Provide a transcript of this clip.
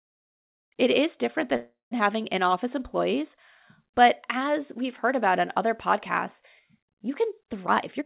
It is different than having in office employees, but as we've heard about on other podcasts, you can thrive. Your